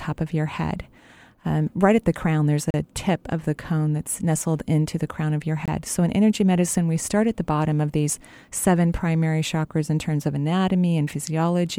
top of your head. Um, right at the crown, there's a tip of the cone that's nestled into the crown of your head. So, in energy medicine, we start at the bottom of these seven primary chakras in terms of anatomy and physiology